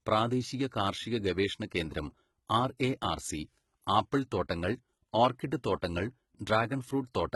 പ്രാദേശിക കാർഷിക ഗവേഷണ കേന്ദ്രം R A R C, apple തോട്ടങ്ങൾ, ഓർക്കിഡ് തോട്ടങ്ങൾ, ഡ്രാഗൺ ഫ്രൂട്ട്